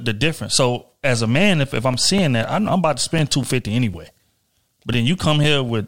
the difference. So as a man, if, if I'm seeing that, I'm, I'm about to spend two fifty anyway. But then you come here with